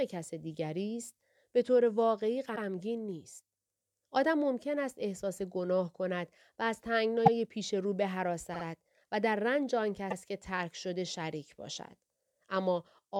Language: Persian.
کس دیگری است به طور واقعی غمگین نیست آدم ممکن است احساس گناه کند و از تنگنای پیش رو به حراست و در رنج آن کس که ترک شده شریک باشد اما